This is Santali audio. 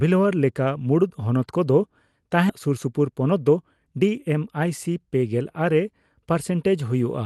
ᱵᱷᱤᱞᱚᱣᱟᱭᱟᱨ ᱞᱮᱠᱟ ᱢᱩᱬᱩᱫ ᱦᱚᱱᱚᱛ ᱠᱚᱫᱚ ᱛᱟᱦᱮᱱ ᱥᱩᱨᱥᱩᱯᱩᱨ ᱯᱚᱱᱚᱛ ᱫᱚ ᱰᱤᱮᱢᱟᱭᱥᱤ ᱯᱮᱜᱮᱞᱟᱨᱮ ᱯᱟᱨᱥᱮᱱᱴᱮᱡᱽ ᱦᱚᱭᱩᱜ ᱟ